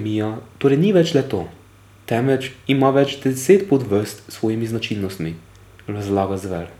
levkemija torej ni več le to, temveč ima več deset podvrst s svojimi značilnostmi, razlaga Zver.